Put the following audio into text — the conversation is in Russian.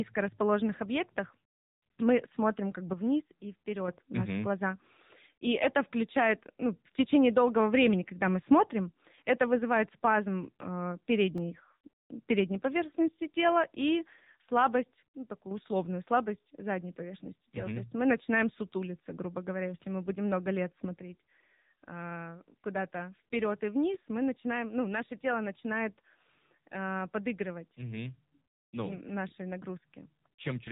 близко расположенных объектах, мы смотрим как бы вниз и вперед наши угу. глаза. И это включает, ну, в течение долгого времени, когда мы смотрим, это вызывает спазм э, передних передней поверхности тела и слабость, ну, такую условную слабость задней поверхности тела. Mm-hmm. То есть мы начинаем сутулиться, грубо говоря, если мы будем много лет смотреть э, куда-то вперед и вниз, мы начинаем, ну, наше тело начинает э, подыгрывать mm-hmm. ну, нашей нагрузке. Чем